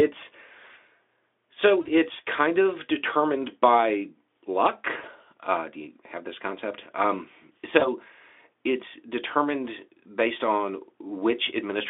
it's so it's kind of determined by luck. Uh, do you have this concept? Um, so it's determined based on which administrative